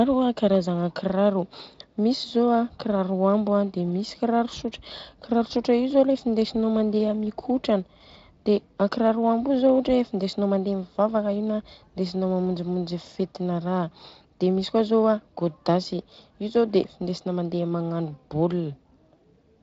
Maro a karazagna kiraro: misy zô a kiraro ambo dia misy kiraro tsotra. Kiraro tsotra io zô ilay findesinô mandeha mikotrana. Dia a kiraro ambo zô dia findesinô mandeha mivavaka io na indesinô mamonjimonjy fetina raha. Dia misy kôa zô a gôdasy io zô dia andesina mandeha magnano baolina.